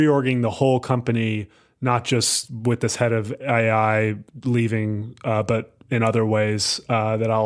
reorging the whole company, not just with this head of AI leaving, uh, but in other ways uh, that I'll